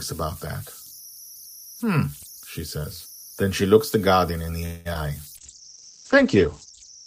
about that. Hmm, she says. Then she looks the guardian in the eye. Thank you.